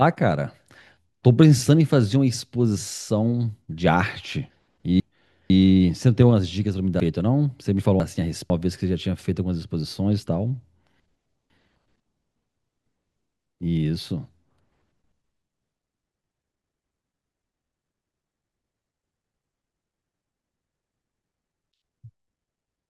cara. Tô pensando em fazer uma exposição de arte. E você não tem umas dicas pra me dar assim a respeito, não? Você me falou uma vez que você já tinha feito algumas exposições e tal. E isso,